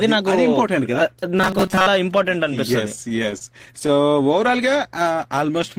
అది నాకు ఇంపార్టెంట్ కదా నాకు చాలా ఇంపార్టెంట్ అనిపిస్తుంది సో ఓవరాల్గా గా ఆల్మోస్ట్